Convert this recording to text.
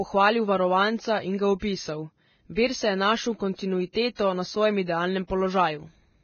pohvalil varovanca in ga opisal: "Birsa je našel kontinuiteto na svojem idealnem položaju.